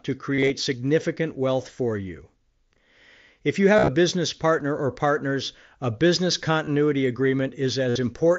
to create significant wealth for you. If you have a business partner or partners, a business continuity agreement is as important